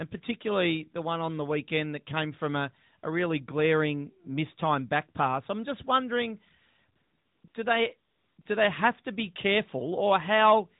and particularly the one on the weekend that came from a, a really glaring mistimed back pass. I'm just wondering, do they do they have to be careful, or how